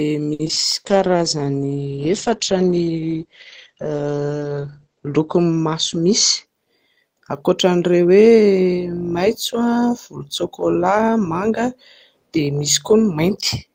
misy karazany efatra ny lokon'ny maso misy, ankoatran'ireo hoe maitso, volon-tsôkôla, manga dia misy koa ny mainty